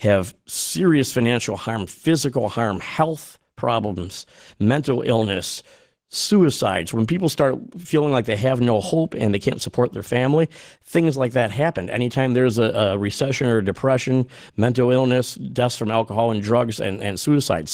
have serious financial harm, physical harm, health problems, mental illness, suicides, when people start feeling like they have no hope and they can't support their family, things like that happen. Anytime there's a, a recession or a depression, mental illness, deaths from alcohol and drugs, and, and suicide